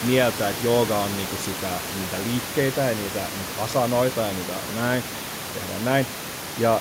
mieltä, että jooga on niinku sitä, niitä liikkeitä ja niitä niinku asanoita ja niitä näin, tehdään näin. Ja